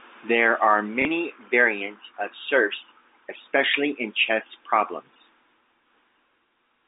There are many variants of Circe, especially in chess problems.